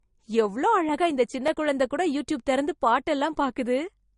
எவ்ளோ அழகா இந்த சின்னக் குழந்தை கூட யூட்யூப் திறந்து பாட்டெல்லாம் பாக்குது.